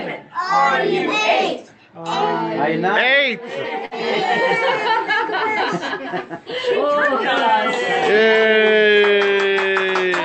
Are you eight? Are you nine? Eight! oh, Yay!